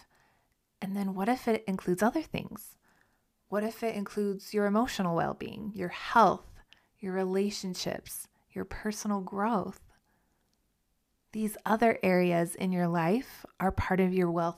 And then what if it includes other things? What if it includes your emotional well being, your health, your relationships, your personal growth? These other areas in your life are part of your wealth